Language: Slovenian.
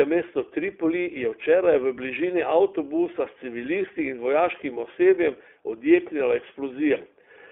mestu Tripoli je včeraj v bližini avtobusa s civilisti in vojaškim osebjem odjeknila eksplozija,